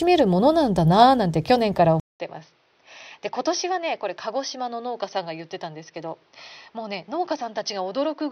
めるものなんだなぁなんて去年から思ってます。で今年はねこれ鹿児島の農家さんが言ってたんですけどもうね農家さんたちが驚く